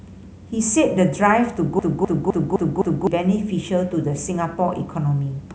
he said the drive to go beneficial to the Singapore economy